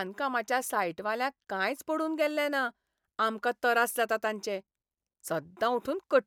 बांदकामाच्या सायटवाल्यांक कांयच पडून गेल्लें ना आमकां तरास जातात ताचें. सद्दां उठून